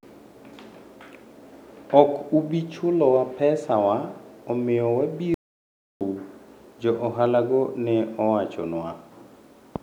"Ok ubi chulowa pesa wa, omiyo wabiro jo ohalago ne owachonwa.